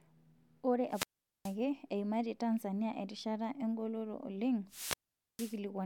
Ore ake emaitie Tanzania erishata engoloto oleng tonkilikwanat